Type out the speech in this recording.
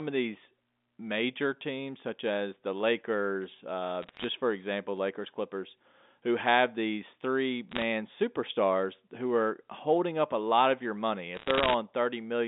of these major teams, such as the Lakers, uh, just for example, Lakers, Clippers, who have these three man superstars who are holding up a lot of your money. If they're on 30 million